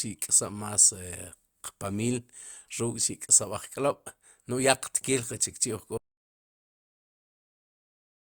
k'sob'más pamiil ruk'xi'ksob'ajk'lob'nu'j ya qtkeek qe chikchi' uj k'o